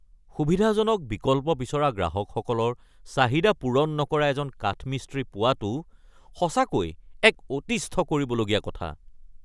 সুবিধাজনক বিকল্প বিচৰা গ্ৰাহকসকলৰ চাহিদা পূৰণ নকৰা এজন কাঠমিস্ত্ৰী পোৱাটো সঁচাকৈ এক অতিষ্ঠ কৰিবলগীয়া কথা।